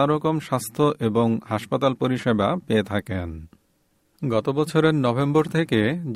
রকম স্বাস্থ্য এবং হাসপাতাল পরিষেবা পেয়ে থাকেন গত বছরের নভেম্বর থেকে